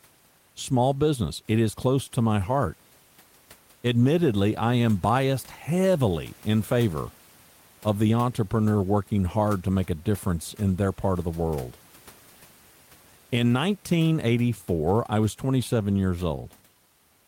small business. It is close to my heart. Admittedly, I am biased heavily in favor of the entrepreneur working hard to make a difference in their part of the world. In 1984, I was 27 years old.